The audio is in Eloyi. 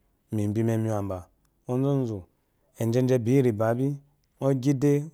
mebi memiweba ozozu ejeje ba iyi ribabi ngo gyide